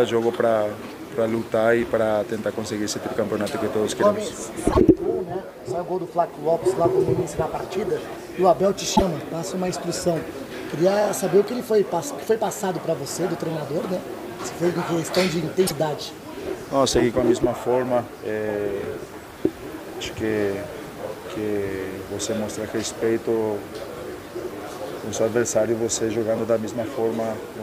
jogo para para lutar e para tentar conseguir esse tricampeonato que todos queremos. o gol, né? Sai o gol do Flávio Lopes lá no início da partida e o Abel te chama, passa uma instrução. Queria saber o que ele foi, foi passado para você do treinador, né? Se foi em questão de intensidade. Não, segui com a mesma forma. É... Acho que, que você mostrar respeito com seu adversário, e você jogando da mesma forma,